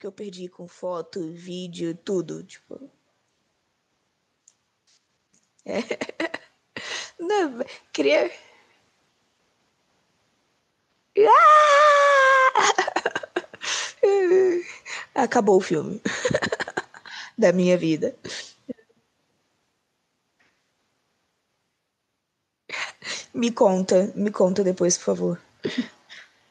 que eu perdi com foto, vídeo, tudo. Tipo, não, queria. Acabou o filme da minha vida. Me conta, me conta depois, por favor.